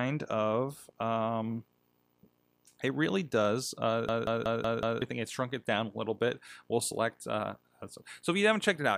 kind of. Um, it really does uh, uh, everything. It shrunk it down a little bit. We'll select. Uh, so if you haven't checked it out,